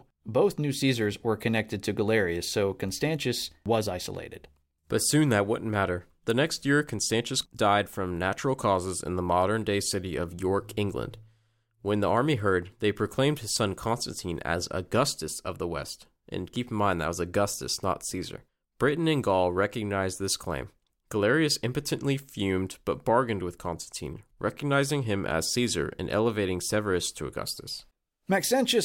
both new Caesars were connected to Galerius, so Constantius was isolated. But soon that wouldn't matter. The next year, Constantius died from natural causes in the modern day city of York, England. When the army heard, they proclaimed his son Constantine as Augustus of the West. And keep in mind that was Augustus, not Caesar. Britain and Gaul recognized this claim. Galerius impotently fumed but bargained with Constantine, recognizing him as Caesar and elevating Severus to Augustus. Maxentius